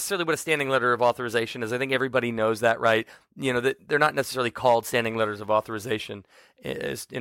necessarily what a standing letter of authorization is. I think everybody knows that, right? You know, they're not necessarily called standing letters of authorization eh, in